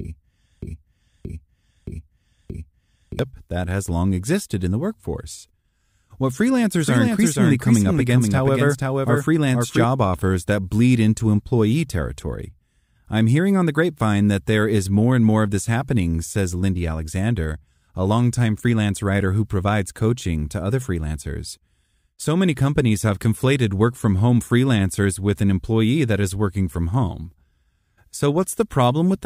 that has long existed in the workforce. What freelancers are increasingly coming up against, however, are freelance job offers that bleed into employee territory. I'm hearing on the grapevine that there is more and more of this happening, says Lindy Alexander, a longtime freelance writer who provides coaching to other freelancers. So many companies have conflated work from home freelancers with an employee that is working from home. So, what's the problem with